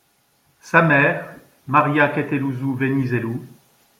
Sa mère, Maria Katelouzou Vénizélou,